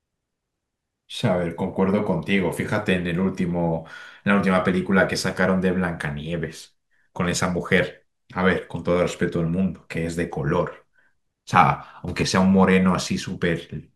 Sí, a ver, concuerdo contigo. Fíjate en el último, en la última película que sacaron de Blancanieves, con esa mujer, a ver, con todo el respeto del mundo, que es de color. O sea, aunque sea un moreno así súper,